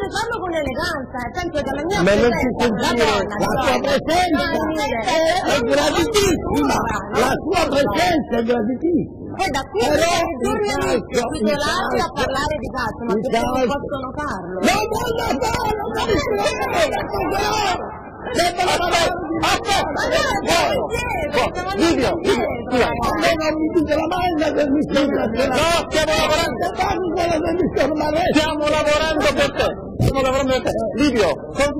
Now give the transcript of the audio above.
ne parlo con eleganza, e penso che la mia Ma non ti sentire, la tua presenza è gravitissima, la tua presenza è gravitissima. Poi da qui a giornalisti a parlare di calcio, ma perché non possono farlo? No, no, no, no, non capisco! Aspetta, Livio, Livio, lei non mi dite la maglia del missione nazionale. No, stiamo lavorando. Stiamo lavorando per te. Stiamo lavorando per te. Livio, cosa tu